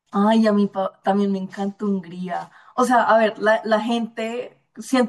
ay, a mí pa- también me encanta Hungría. O sea, a ver, la, la gente, siento